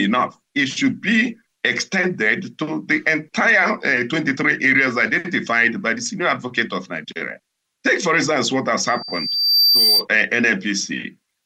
enough. It should be extended to the entire uh, 23 areas identified by the senior advocate of Nigeria. Take, for instance, what has happened to uh, NNPC.